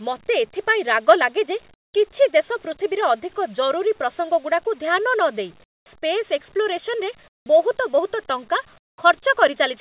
ମତେ ଏଥିପାଇଁ ରାଗ ଲାଗେ ଯେ କିଛି ଦେଶ ପୃଥିବୀର ଅଧିକ ଜରୁରୀ ପ୍ରସଙ୍ଗଗୁଡ଼ାକୁ ଧ୍ୟାନ ନଦେଇ, ସ୍ପେସ୍ ଏକ୍ସପ୍ଲୋରସନ୍‌ ରେ ବହୁତ ବହୁତ ଟଙ୍କା ଖର୍ଚ୍ଚ କରିଚାଲିଛନ୍ତି